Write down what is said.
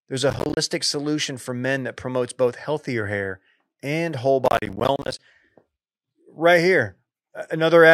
There's a holistic solution for men that promotes both healthier hair and whole body wellness. Right here, another ad